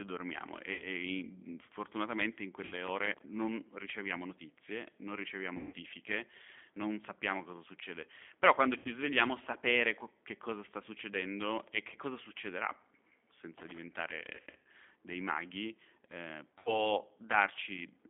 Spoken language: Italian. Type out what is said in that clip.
dormiamo e, e in, fortunatamente in quelle ore non riceviamo notizie, non riceviamo notifiche, non sappiamo cosa succede. Però quando ci svegliamo sapere co- che cosa sta succedendo e che cosa succederà senza diventare dei maghi eh, può darci